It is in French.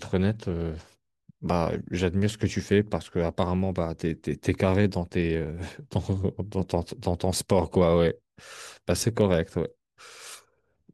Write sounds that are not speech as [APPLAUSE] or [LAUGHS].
être honnête, euh, bah, j'admire ce que tu fais parce que apparemment, bah, t'es, t'es, t'es carré dans tes, euh, [LAUGHS] dans, dans ton, dans ton sport, quoi, ouais. Bah, c'est correct, ouais.